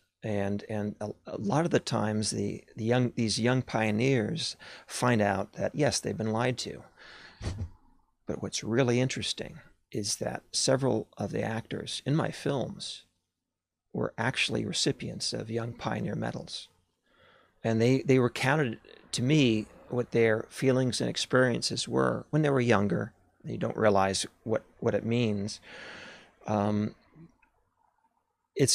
and and a, a, lot of the times the, the young these young pioneers find out that yes they've been lied to. But what's really interesting is that several of the actors in my films were actually recipients of Young Pioneer medals. And they, they were counted to me what their feelings and experiences were when they were younger. You don't realize what, what it means. Um, it's